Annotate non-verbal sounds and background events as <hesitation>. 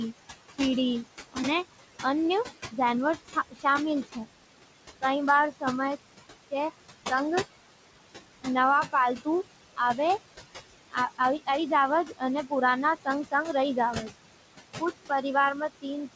चिड़ी अने अन्य शामिल है। कई बार समय के संग नवा पालतू आवै <hesitation> अने पुराना संग संग रह जावज। कुछ परिवार में तीन-चार